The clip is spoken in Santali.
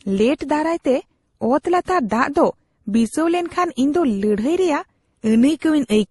ᱞᱮᱴ ᱫᱟᱨᱟᱭᱛᱮ ᱚᱛᱞᱟᱛᱟᱨ ᱫᱟᱜ ᱫᱚ ᱵᱤᱥᱟᱹᱣ ᱞᱮᱱᱠᱷᱟᱱ ᱤᱧᱫᱚ ᱞᱟᱹᱲᱦᱟᱹᱭ ᱨᱮᱭᱟᱜ ᱟᱹᱱᱟᱹᱭᱠᱟᱹᱣᱤᱧ